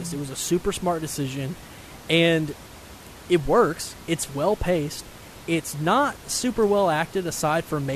It mm-hmm. was a super smart decision and it works. It's well paced. It's not super well acted aside from